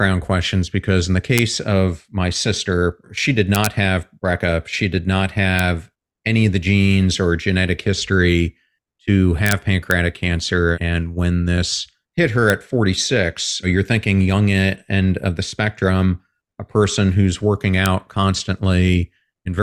questions because, in the case of my sister, she did not have BRCA. She did not have any of the genes or genetic history to have pancreatic cancer. And when this hit her at 46, you're thinking young end of the spectrum, a person who's working out constantly in